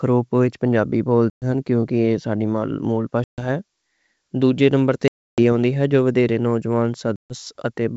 طور تے پنجابی بولدے ہن۔ کیوں کہ ایہ ساڈی ماں بولی ہے۔ دوجے نمبر تے یا اردو جو وڈّے نوجوان ساڈے نال دے